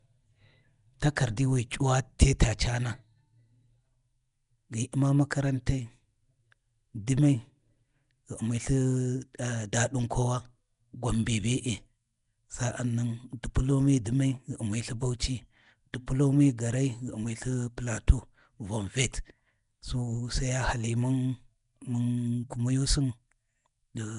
takardi wi C’uwa te ta caana, ghi U’ma makarantai, dimyai ghi U’mi lthi Dadin kowa Gambe be’e, Sa’annan Diploma dimyai ghi U’mi lthi Bauchi, Diplomi gaarai ghi U’mi lthi Plateu Vom Vet so sai ya hali mun mun kumiyusin ɗi